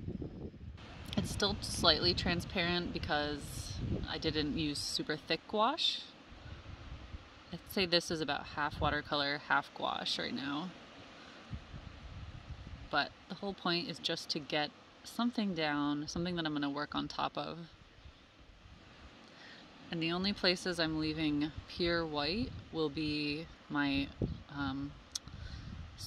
It's still slightly transparent because I didn't use super thick gouache. I'd say this is about half watercolor, half gouache right now. But the whole point is just to get something down, something that I'm going to work on top of. And the only places I'm leaving pure white will be my um,